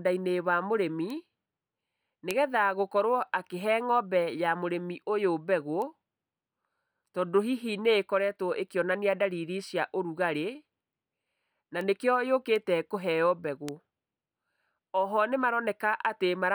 mũgũnda-inĩ wa mũrĩmi nĩguo akorwo akĩhe ng'ombe ya mũrĩmi ũyũ mbegũ. Tondũ hihi nĩkoretwo ĩkĩonania ndariri cia ũrugarĩ na nĩkĩo yũkĩte kũheo mbegũ. Oho nĩmaroneka